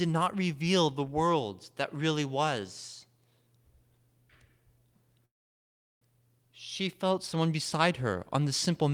did not reveal the world that really was. She felt someone beside her on the simple